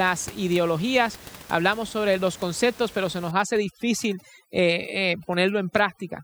las ideologías, hablamos sobre los conceptos, pero se nos hace difícil eh, eh, ponerlo en práctica.